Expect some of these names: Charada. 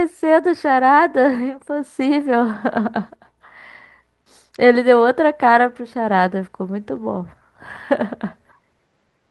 esquecer do Charada? Impossível. Ele deu outra cara pro Charada, ficou muito bom.